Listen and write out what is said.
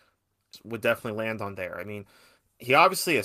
would definitely land on there. I mean, he obviously has